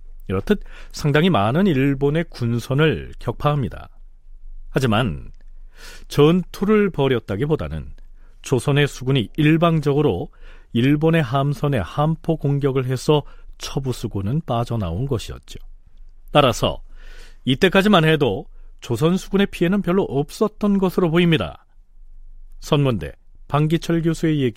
이렇듯 상당히 많은 일본의 군선을 격파합니다. 하지만 전투를 벌였다기보다는 조선의 수군이 일방적으로 일본의 함선에 함포 공격을 해서 처부수군은 빠져나온 것이었죠. 따라서 이때까지만 해도 조선 수군의 피해는 별로 없었던 것으로 보입니다. 선문대 방기철 교수의 얘기